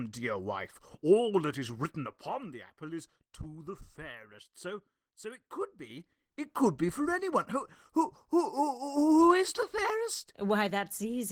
dear wife. All that is written upon the apple is to the fairest, so so it could be it could be for anyone. Who, who, who, who, who is the fairest? Why, that's easy.